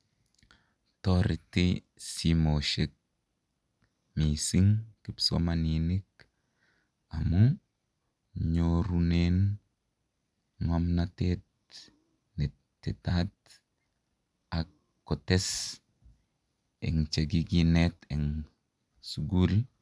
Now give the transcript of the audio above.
Toreti simoisyek mising kipsomaninik amun nyorunen ngamnotet netetat ak kotes eng chekikinet eng sukul